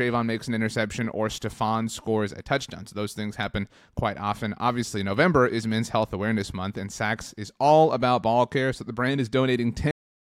Trevon makes an interception or Stefon scores a touchdown. So those things happen quite often. Obviously, November is Men's Health Awareness Month, and SAXX is all about ball care. So the brand is donating